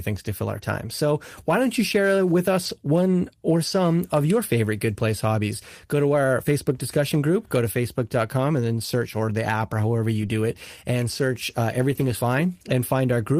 of things to fill our time. So why don't you share with us one or some of your favorite good place hobbies? Go to our Facebook discussion group, go to facebook.com and then search or the app or however you do it and search uh, Everything is Fine and find our group.